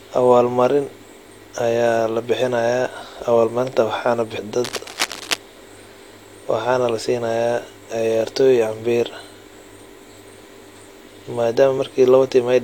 awal marin oo taso waxa lasinaya ciyartoy ambir oo marka lawo tim